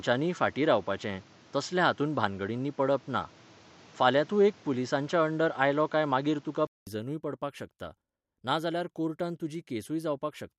तांच्यानीय फाटीं रावपाचें, तसल्या हातूंत भानगडींनी पडप ना. फाल्यां तूं एक पुलिसांच्या अंडर आयलो काय मागीर तुका प्रिझनूय पडपाक शकता. नाजाल्यार कोर्टांत तुजी केसूय जावपाक शकता